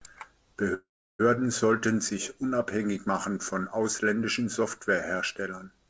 Behörden sollten sich unabhängig machen von ausländischen Software-Herstellern.